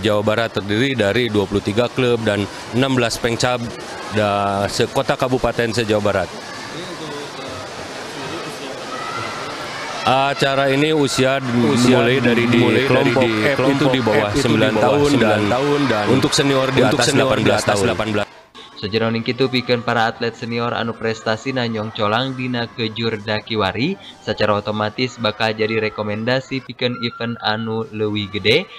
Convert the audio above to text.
Jawa Barat terdiri dari 23 klub dan 16 pengcab da, sekota kabupaten se-Jawa Barat. Acara ini usia dimulai dari di kelompok F itu di bawah 9 tahun dan untuk senior di atas 18 tahun. Sajeroning itu pikeun para atlet senior anu prestasi nanyong colang dina kejur dakiwari secara otomatis bakal jadi rekomendasi pikeun event anu lewi gede